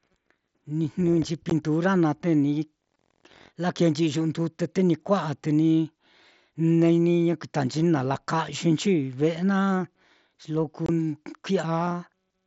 Ni jnɨnchi pintura naá, te ni lakeenchi iyu'u ndute te ni kua'a, te ni te ni yekuitanchi ni nalakayɨnchi ve'e naá xilo kuu kui'ya